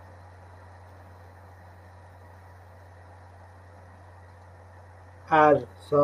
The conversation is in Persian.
اَرسامِن